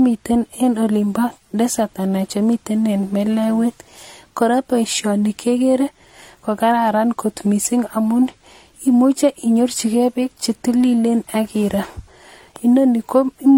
chemiten en olin bo desert anan chemiten en melewet kora boisioni kekere kokararan kot missing amun imuche inyorchigee beek chetililen ak iram inoni ko